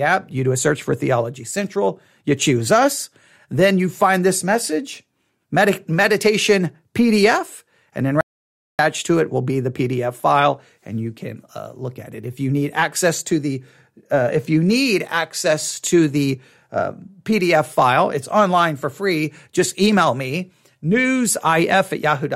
app, you do a search for Theology Central. You choose us. Then you find this message, med- meditation PDF. And then right attached to it will be the PDF file, and you can uh, look at it. If you need access to the uh, if you need access to the uh, um, PDF file, it's online for free. Just email me newsif at